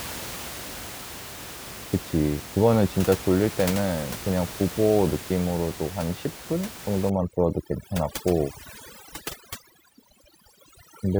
그치. 그거는 진짜 졸릴 때는 그냥 구보 느낌으로도 한 10분 정도만 들어도 괜찮았고, 근데